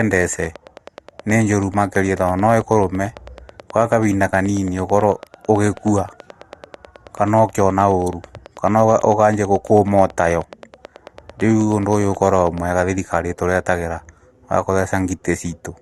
ndeece nĩ njũru makĩria o noĩkũrũme gwa kavinda kanini ũkorwo ũgĩkua kana ũkĩona ũũru kana ũkanjia gũkũũma otayo, rĩu ũndũ ũyũ ũkoragwo mwega thirikari ĩtũretagira wa gũtheeca ngitĩ ciitũ,